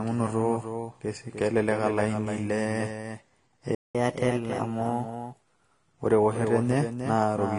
enkinyiang'unoto, kelelek olaini le airtel amu, ore eoshoto enye naa iropiyiani